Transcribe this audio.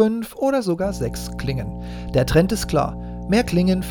fünf oder sogar sechs Klingen. Der Trend ist klar. Mehr Klingen für